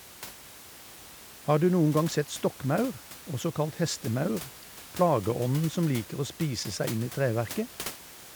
Har du noen gang sett stokkmaur , også kalt hestemaur, plageånden som liker å spise seg inn i treverket?